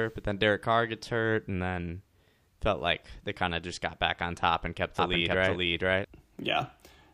But then Derek Carr gets hurt, and then felt like they kind of just got back on top and kept the lead, right? Yeah,